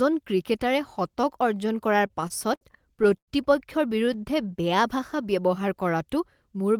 এজন ক্ৰিকেটাৰে শতক অৰ্জন কৰাৰ পাছত প্ৰতিপক্ষৰ বিৰুদ্ধে বেয়া ভাষা ব্যৱহাৰ কৰাটো মোৰ